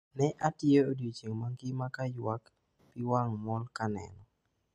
"Ne atiyo odiechieng' mangima ka ywak pi wang' mor ka anene."